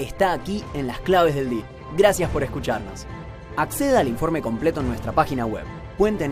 está aquí en las claves del día. Gracias por escucharnos. Acceda al informe completo en nuestra página web, puentenet.com.ui.